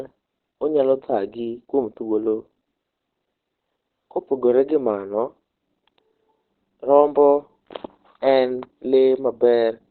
onyalo thagi kuom thuolo. Kopogore gi mano , rombo en lee maber